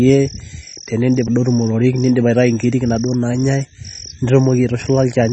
tenindip atodotu imotorik nindip aitayu inkirik inaduoo naanyai nitumoki aitushula olchani